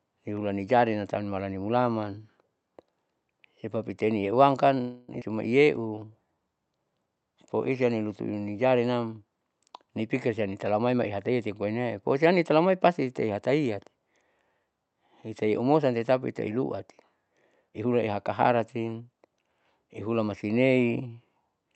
Nihulani jaring atau malani mulaman sebab ita ini euwangkan ita cuma iyeu oisia lutuni jarinam nipikir siam nitalamai ihataeti koinee siam nitalami pasti itaii hataiati itai umosan tahu itai lu'ati irula ihakaratim ihula masinei.